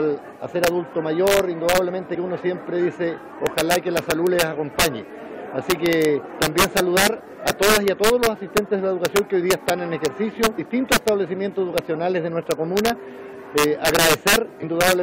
a ser adulto mayor, indudablemente que uno siempre dice, ojalá que la salud les acompañe. Así que también saludar a todas y a todos los asistentes de la educación que hoy día están en ejercicio distintos establecimientos educacionales de nuestra comuna. Eh, agradecer